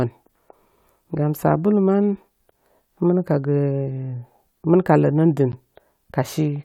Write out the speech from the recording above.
nggani sabulumən hɨmɨn ka gə-hɨmɨn ka lənən dɨn kashi